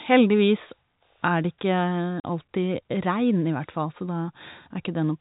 Heldigvis er det ikke alltid regn, i hvert fall, så da er ikke det noe